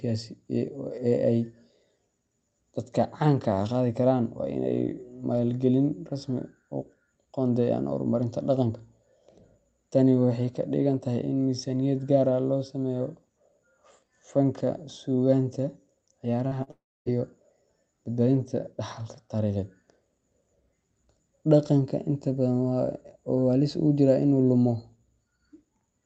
ay dadka canka ah qaadi karaan waa in ay maalgelin rasmi ah u qoondeeyaan horumarinta dhaqanka. Tani waxay ka dhigan tahay in miisaaniyad gaar ah loo sameeyo fanka, suugaanta, ciyaaraha iyo badbaadinta dhaxalka taariikheed. Dhaqanka inta badan waxa uu halis ugu jiraa in uu lumo.